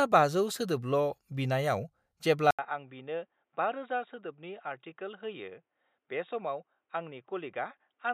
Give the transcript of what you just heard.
2500 सोदोबल' बिनायाव जेब्ला आं बिनो 5000 सोदोबनि आर्टिकेल होयो बे समाव आंनि कलिगआ